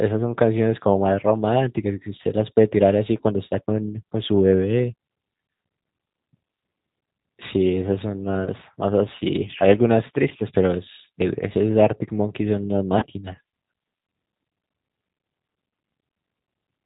esas son canciones como más románticas, que usted las puede tirar así cuando está con, con su bebé. Sí, esas son más, más así. Hay algunas tristes, pero es, de- esas Arctic Monkeys son unas máquinas.